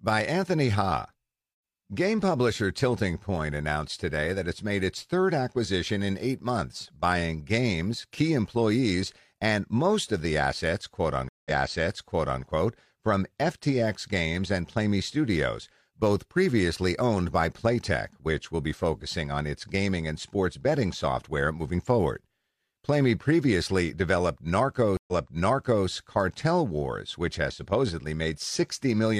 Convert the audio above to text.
By Anthony Ha. Game publisher Tilting Point announced today that it's made its third acquisition in eight months, buying games, key employees, and most of the assets, quote unquote, from FTX Games and Plamee Studios, both previously owned by Playtech, which will be focusing on its gaming and sports betting software moving forward. Plamee previously developed Narcos Cartel Wars, which has supposedly made $60 million